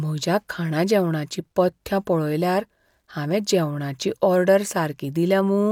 म्हज्या खाणाजेवणाचीं पथ्यां पळयल्यार हावें जेवणाची ऑर्डर सारकी दिल्या मूं?